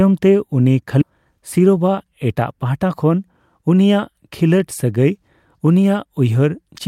ᱛᱟᱭᱚᱢᱛᱮ ᱩᱱᱤ ᱥᱤᱨᱳᱵᱷ ᱟᱜ ᱮᱴᱟᱜ ᱯᱟᱦᱚᱴᱟ ᱠᱷᱚᱱ ᱩᱱᱤᱭᱟᱜ ᱠᱷᱤᱞᱟᱹᱴ ᱥᱟᱹᱜᱟᱹᱭ ᱩᱱᱤᱭᱟᱜ ᱩᱭᱦᱟᱹᱨ